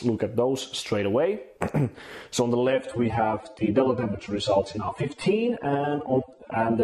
look at those straight away. so on the left we have the delta temperature results in R15 and on and